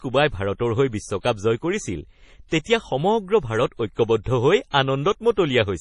কোবাই ভাৰতৰ হৈ বিশ্বকাপ জয় কৰিছিল তেতিয়া সমগ্ৰ ভাৰত ঐক্যবদ্ধ হৈ আনন্দত মতলীয়া